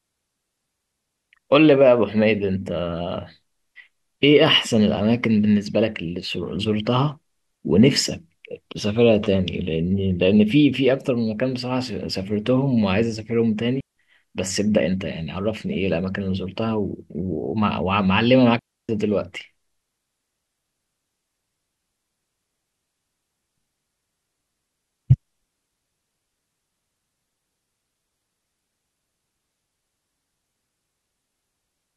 قول لي بقى يا ابو حميد انت ايه احسن الاماكن بالنسبه لك اللي زو- زرتها ونفسك تسافرها تاني لان لان في في اكتر من مكان بصراحه س- سافرتهم وعايز اسافرهم تاني بس ابدا انت يعني عرفني ايه الاماكن اللي زرتها و- و- ومع- ومعلمه معاك دلوقتي